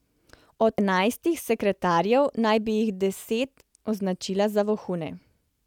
Od enajstih sekretarjev naj bi jih deset označila za vohune.